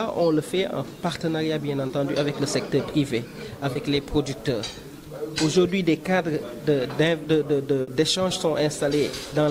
on le fait en partenariat, bien entendu, avec le secteur privé, avec les producteurs. Aujourd'hui, des cadres d'échange sont installés dans